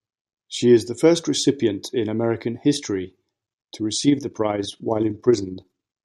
She is the first recipient in American history to receive the prize while imprisoned.